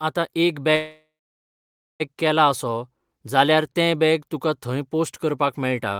आतां एक बॅग केला असो, जाल्यार तें बॅग तुका थंय पोस्ट करपाक मेळटा